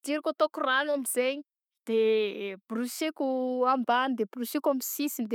ampidiriko ataoko rano am'zegny de borosiko ambany de borosiko amy sisiny